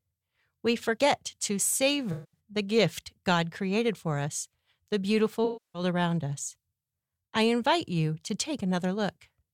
We forget to savor the gift God created for us, the beautiful around us. I invite you to take another look.